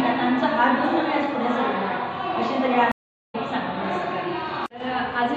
मेळटा तांचो हात